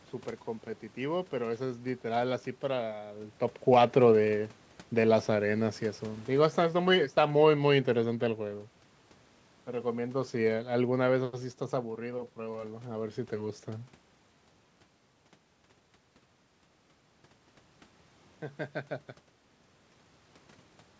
súper competitivo, pero eso es literal así para el top 4 de, de las arenas y eso. Digo, está, está muy, está muy, muy interesante el juego. Te recomiendo si eh, alguna vez así estás aburrido, pruébalo, a ver si te gusta.